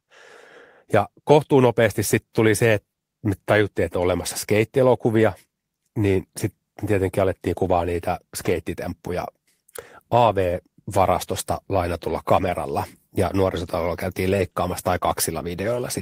Ja kohtuun nopeasti sitten tuli se, että me tajuttiin, että on olemassa skeittielokuvia, niin sitten tietenkin alettiin kuvaa niitä skeittitemppuja AV-varastosta lainatulla kameralla. Ja nuorisotalolla käytiin leikkaamassa tai kaksilla videoilla